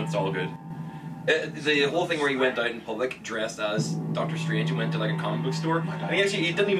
it's all good. Uh, the whole thing where he went out in public dressed as Doctor Strange and went to like a comic book store. And he actually he didn't even